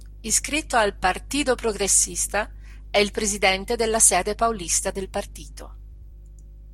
Iscritto al Partido Progressista, è il presidente della sede paulista del partito.